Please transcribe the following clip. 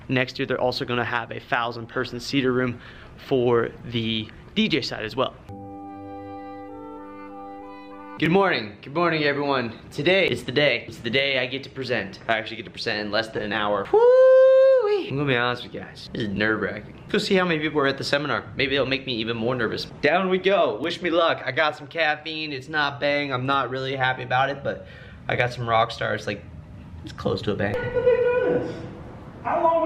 next year they're also gonna have a thousand person cedar room for the DJ side as well. Good morning, good morning everyone. Today is the day, it's the day I get to present. I actually get to present in less than an hour. I'm gonna be honest with you guys, this is nerve wracking. Go see how many people are at the seminar. Maybe it'll make me even more nervous. Down we go, wish me luck. I got some caffeine, it's not bang, I'm not really happy about it, but I got some rock stars, like, it's close to a bang. How long